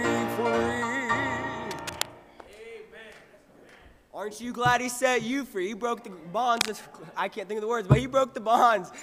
free. Amen. Aren't you glad He set you free? He broke the bonds. Of, I can't think of the words, but He broke the bonds